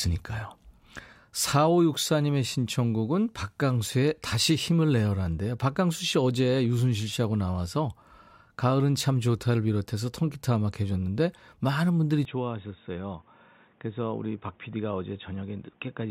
있으니까요. 4564님의 신청곡은 박강수의 다시 힘을 내어라인데요. 박강수 씨 어제 유순실 씨하고 나와서 가을은 참 좋다를 비롯해서 통기타 음악 해줬는데 많은 분들이 좋아하셨어요. 그래서 우리 박 PD가 어제 저녁에 늦게까지